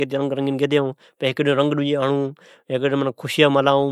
گہتیآئون چھون ۔ پوری خاندان، فیملین ہڑون چھون ۔خشیا ملائو ۔